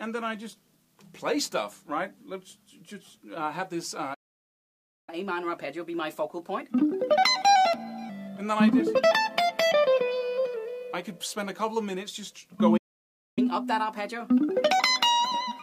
and then I just play stuff, right? Let's just uh, have this uh, A minor arpeggio be my focal point. And then I just... I could spend a couple of minutes just going up that arpeggio